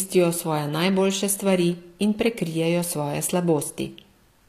svoje najboljše stvari in prekrijejo svoje slabosti.